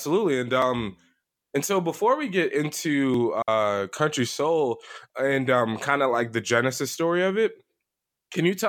And um, and so before we get into uh, country soul and um, kind of like the genesis story of it, can you tell